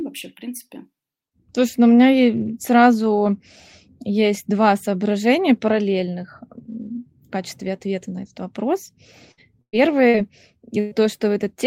вообще, в принципе. Слушай, ну, у меня сразу есть два соображения параллельных в качестве ответа на этот вопрос. Первый это то, что этот